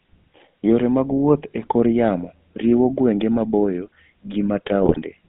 Yore mag wuoth e kor yamo riwo gwenge maboyo gi ma taonde.